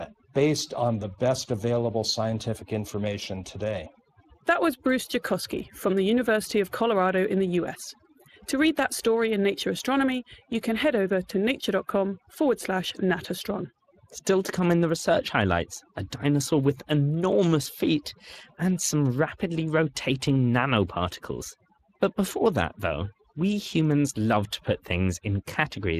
based on the best available scientific information today. That was Bruce Jakosky from the University of Colorado in the US. To read that story in Nature Astronomy, you can head over to nature.com forward slash natastron. Still to come in the research highlights a dinosaur with enormous feet and some rapidly rotating nanoparticles. But before that, though, we humans love to put things in categories.